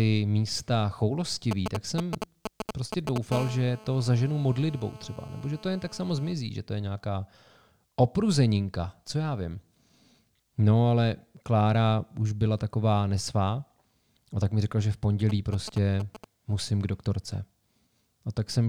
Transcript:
ty místa choulostivý, tak jsem prostě doufal, že to zaženu modlitbou třeba, nebo že to jen tak samo zmizí, že to je nějaká opruzeninka, co já vím. No ale Klára už byla taková nesvá, a tak mi řekla, že v pondělí prostě musím k doktorce. A tak jsem